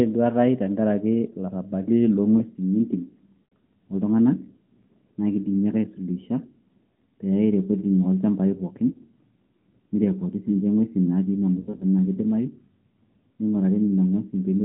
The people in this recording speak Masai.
enduata ai tenkaraki ilarabali loo ng'uesin entim oltung'anak, naa keidimi ake aifundisha pee eyae recording oolchampai pookin, ni report sii ninche ing'uesi naatii inamurua tenaa kidimayu, ning'urari nena ng'uesi pee